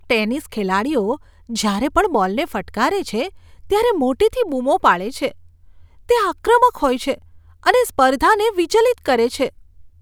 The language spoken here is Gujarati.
ટેનિસ ખેલાડીઓ જ્યારે પણ બોલને ફટકારે છે, ત્યારે મોટેથી બૂમો પાડે છે, તે આક્રમક હોય છે અને સ્પર્ધાને વિચલિત કરે છે.